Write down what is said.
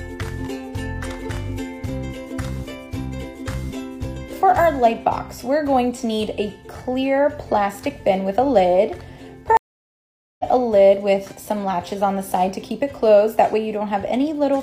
For our light box, we're going to need a clear plastic bin with a lid, a lid with some latches on the side to keep it closed. That way you don't have any little